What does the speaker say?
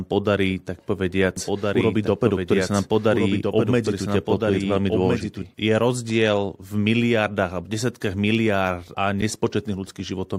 podarí, tak povediac, urobiť dopedu, ktorý sa nám podarí obmedziť tú teplotu, je veľmi dôležitý. Je rozdiel v miliardách alebo desiatkách miliárd a nespočetných ľudských životov